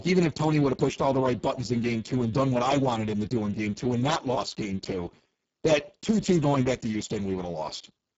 even if Tony would have pushed all the right buttons in Game Two and done what I wanted him to do in Game Two and not lost Game Two, that two two going back to Houston we would have lost.